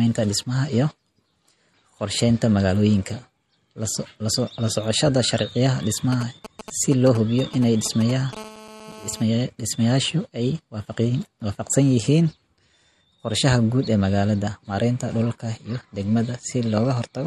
horumarka magaalooyinka sida qorsheynta dhulka iyo dhismaha. Sidoo kale, waxay ka shaqeeyaan adeegyada bulshada sida xarumaha caafimaadka, waxbarashada, iyo fayo-dhawrka. Dawladaha hoose waxay door muhiim ah ku leeyihiin kor u qaadidda nolosha dadka deegaanka, iyaga oo u dhow muwaadiniinta kana jawaaba baahidooda maalinlaha ah si toos ah ,mareynta degmada sii loga hortago